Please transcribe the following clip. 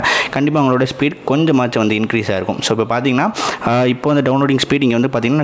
கண்டிப்பாக உங்களோட ஸ்பீட் கொஞ்சமாச்சும் வந்து இன்க்ரீஸாக இருக்கும் ஸோ இப்போ பார்த்தீங்கன்னா இப்போ வந்து டவுன்லோடிங் ஸ்பீட் இங்கே வந்து பார்த்தீங்கன்னா